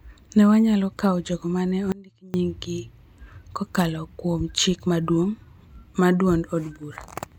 Ne wanyalo kawo jogo ma ne ondik nying-gi kokalo kuom chik maduong� mar duond od bura,